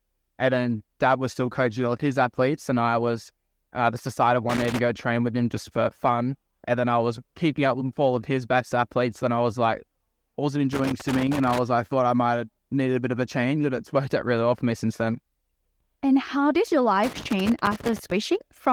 And then Dad was still coaching all his athletes, and I was uh, the society day to go train with him just for fun. And then I was keeping up with all of his best athletes. Then I was like, wasn't enjoying swimming, and I was I thought I might have needed a bit of a change, and it's worked out really well for me since then. And how did your life change after switching from